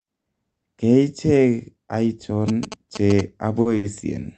keeicheg aichon che aboisyen?